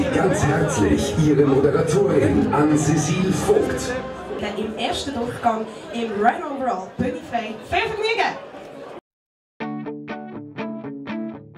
ganz herzlich Ihre Moderatorin Anne-Cécile Vogt. Im ersten Durchgang im Run Overall, Bühne frei, viel Vergnügen!